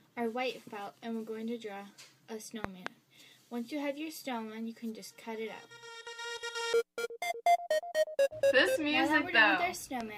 our white felt and we're going to draw a snowman. Once you have your snowman, you can just cut it out. This music though. Done snowman.